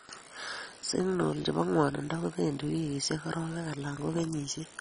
Signals chebo ng'wonindo kobendi wikisiek, arowek ala ko kenyisiek